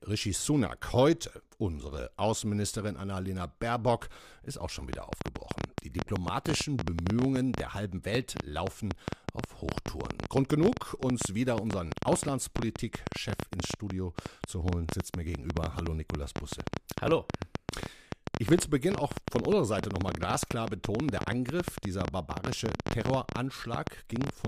Rishi Sunak heute, unsere Außenministerin Annalena Baerbock, ist auch schon wieder aufgebrochen. Die diplomatischen Bemühungen der halben Welt laufen auf Hochtouren. Grund genug, uns wieder unseren Auslandspolitik-Chef ins Studio zu holen. Sitzt mir gegenüber. Hallo Nikolas Busse. Hallo. Ich will zu Beginn auch von unserer Seite nochmal glasklar betonen, der Angriff, dieser barbarische Terroranschlag ging von